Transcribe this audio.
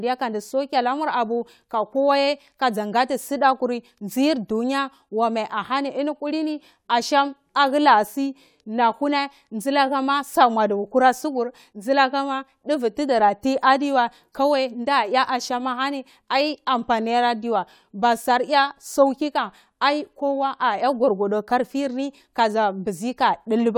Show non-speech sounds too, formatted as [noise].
kanikati sidar si duniya wa mai chini kulini sham ahek si nahune silakama a samuadubu kule sugur, silakama su udra dima aduwa kawai data a asham ahani amfani marsari [unintelligible] ai kowa kasa bisi ka dilba,